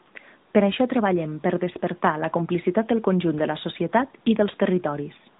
Per això treballem per despertar la complicitat del conjunt de la societat i dels territoris.